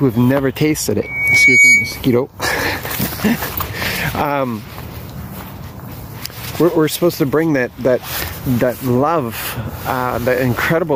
have never tasted it. Excuse me, mosquito. um, we're, we're, supposed to bring that that that love, uh, that incredible